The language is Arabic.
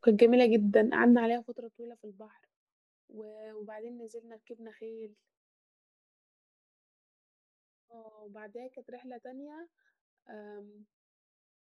كانت جميلة جدا قعدنا عليها فترة طويلة في البحر و- وبعدين نزلنا ركبنا خيل اه وبعدها كانت رحلة تانية آم،